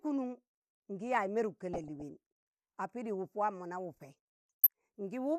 kunun, ngi yaaz meruk ka la'liin a pidi up waa mo na wupei ngi up